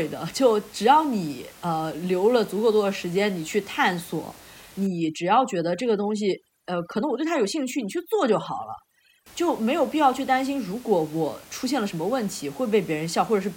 的，就只要你呃留了足够多的时间，你去探索，你只要觉得这个东西呃可能我对它有兴趣，你去做就好了，就没有必要去担心。如果我出现了什么问题，会被别人笑，或者是